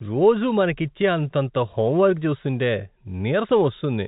రోజూ మనకిచ్చే అంతంత హోంవర్క్ చూస్తుంటే నీరసమొస్తుంది.